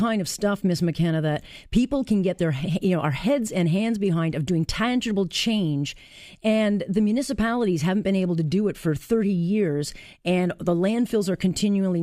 kind of stuff, Miss McKenna, that people can get their you know our heads and hands behind of doing tangible change, and the municipalities haven't been able to do it for 30 years, and the landfills are continually